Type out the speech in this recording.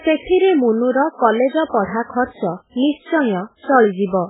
ସେଥିରେ ମୁନୁର କଲେଜପଢ଼ା ଖର୍ଚ୍ଚ ନିଶ୍ଚୟଁ ଚଳିଯିବ ।